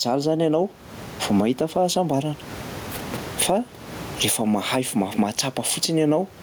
mijaly zany ianao vao mahita fahasambarana. Fa rehefa mahay f- ma- mahatsapa fotsiny ianao